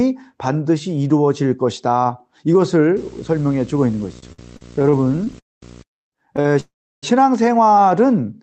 반드시 이루어질 것이다. 이것을 설명해 주고 있는 것이죠. 여러분, 신앙생활은